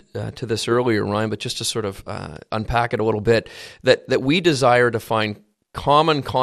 uh, to this earlier ryan but just to sort of uh, unpack it a little bit that that we desire to find common